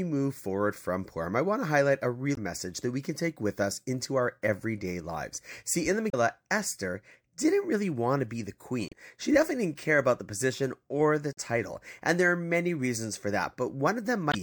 move forward from Purim, I want to highlight a really message that we can take with us into our everyday lives. See, in the Megillah, Esther didn't really want to be the queen. She definitely didn't care about the position or the title, and there are many reasons for that, but one of them might be